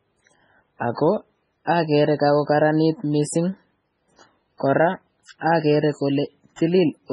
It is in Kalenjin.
ako agere kakokararanit mising, kora akere kole tilil